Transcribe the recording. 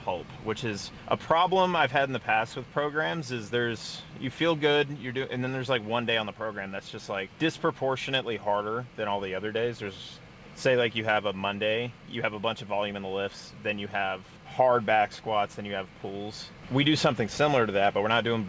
pulp, which is a problem I've had in the past with programs is there's, you feel good, you're doing, and then there's like one day on the program that's just like disproportionately harder than all the other days. There's say like you have a Monday, you have a bunch of volume in the lifts, then you have hard back squats, then you have pulls. We do something similar to that, but we're not doing